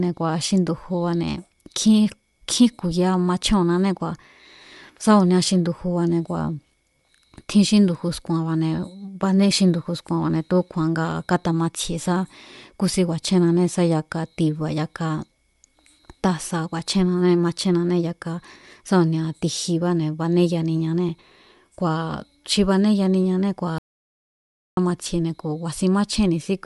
kua̱ xi ndu̱ju̱ba̱ ne̱ nkjín, nkjín jku̱ya machjóo̱nnané, kua̱ sa ku̱nia xi ndu̱ju̱ba̱ kua̱ tjin xí ndu̱ju̱ sku̱a̱nba̱ne̱, banee̱ xi ndu̱ju̱ sku̱a̱nba̱ne̱ tu̱úku̱a̱n nga kátamatsjie sá kúsín ku̱a̱chjénnanée̱ sá yaka ti̱ba̱ sa yaka tasa̱ ku̱a̱chjennanée̱, machjénnanée̱ yaka sá ku̱nia ti̱jibáne̱ banéyaniñanée̱ kua̱ xi banéyaniñanée̱ kua̱ kámatsjiene̱ ku̱ ku̱a̱sin mátsjíe ni̱síkuine̱